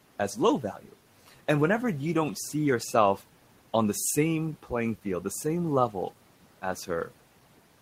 as low value. And whenever you don't see yourself on the same playing field, the same level as her,